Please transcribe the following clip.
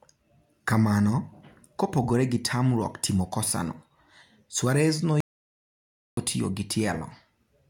kamano, kopogore gi tamruok timo kosano, Suarez noyuak kotiyo gi tielo.